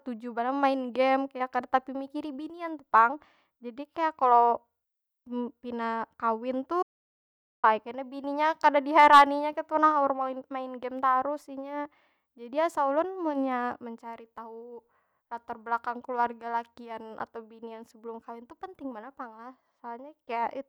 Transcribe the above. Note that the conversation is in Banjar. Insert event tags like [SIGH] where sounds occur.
ketuju banar main game, kaya kada tapi mikiri binian tu pang. Jadi kaya, kalo [HESITATION] pina kawin tuh, ai kena bininya kada diheraninya kaytu nah. Haur [UNINTELLIGIBLE] main game tarus inya. Jadi asa ulun munnya mencari tahu latar belakang keluarga lakian atau binian sebelum kawin tu penting banar pang lah. Soalnya kaya itu